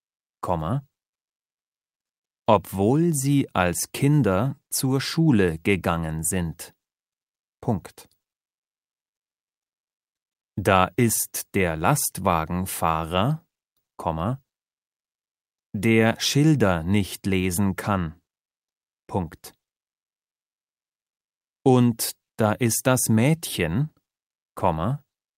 Komma, obwohl sie als Kinder zur Schule gegangen sind. Punkt. Da ist der Lastwagenfahrer, Komma, der Schilder nicht lesen kann. Punkt. Und da ist das Mädchen, Komma,